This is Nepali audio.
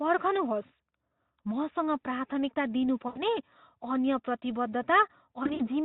पर्खनुहोस्, मसँग प्राथमिकता दिनुपर्ने अन्य प्रतिबद्धता अनि